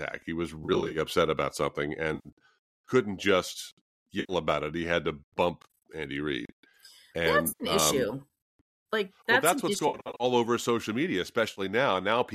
attack. He was really upset about something, and couldn't just yell about it. He had to bump Andy Reid. And, um, that's issue. like that's, well, that's what's issue. going on all over social media, especially now. Now